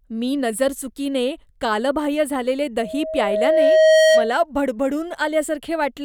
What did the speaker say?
मी नजरचुकीने कालबाह्य झालेले दही प्यायल्याने मला भडभडून आल्यासारखे वाटले.